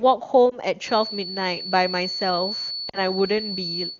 walk home at twelve midnight by myself I wouldn't be